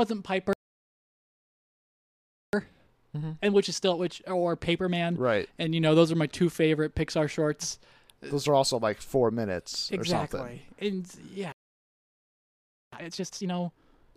wasn't piper mm-hmm. and which is still which or paperman right and you know those are my two favorite pixar shorts those are also like four minutes exactly and yeah it's just you know